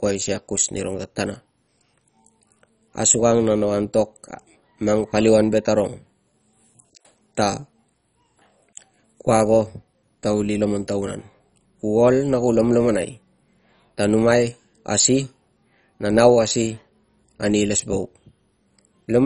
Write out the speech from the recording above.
angkuai si akus nirong tatana asuang na no antok ta ku ago ta kuli lomontaun an, ku ol na ku lomlomonai ta ta numai a si na nau a si ani ilesvauk.